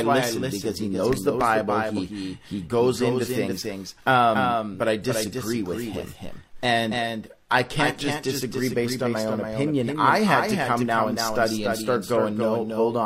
why I listen because he knows the Bible. He he goes into things, um, but I disagree with him, and I can't just disagree based on my own opinion. I had to come now and study and start going, no, hold